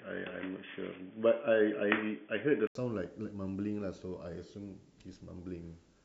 I I I'm not sure but I I I heard the sound like like mumbling lah so I assume he's mumbling